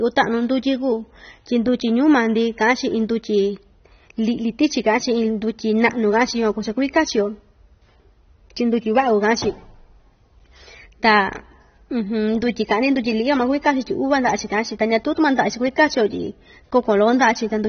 uu taꞌan nuu ndutyi kuu tyi ndutyi ñuu maa‑ndi kaꞌan‑chi iin ndutyi liꞌli tichi kaꞌan‑chi iin dutyi naꞌnu kaꞌa‑chi yukuan kuu cha kuvi kachi‑yo, tyi ndutyi vaꞌa kuu kaꞌan‑chi ta ndutyi kaꞌan‑ndi ndutyi liꞌi van makuvi kachi‑chi tyi uva ndaꞌa‑chi kaꞌan‑chi ta ñatuu tumaa ndaꞌa‑chi cha kuvi kachi‑yo tyi kokon loko ndaꞌa‑chi ta